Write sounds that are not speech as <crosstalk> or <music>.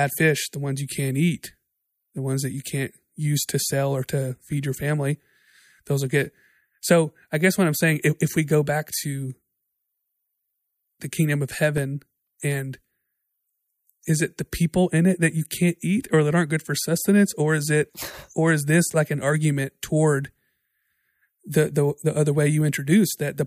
fish, the ones you can't eat, the ones that you can't use to sell or to feed your family, those will get. So I guess what I'm saying, if, if we go back to the kingdom of heaven and is it the people in it that you can't eat or that aren't good for sustenance or is it <laughs> or is this like an argument toward the the, the other way you introduce that the